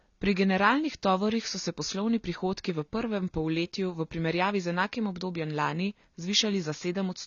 Pri generalnih tovorih so se poslovni prihodki v prvem polletju v primerjavi z enakim obdobjem lani zvišali za sedem